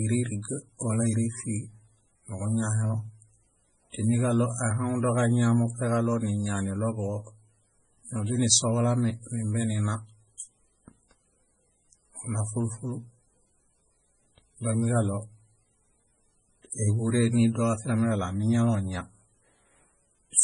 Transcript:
éreiriġa wala íreifiġi, niġuñahelo. Timiġaɭo aihaŋudoġaña muṗe niñaniɭoḃuġo ñoźinisohulami nimbenina, ona fúlu fúlu doimiġaɭo éġure nidoafiamiġaɭo amiñaloñia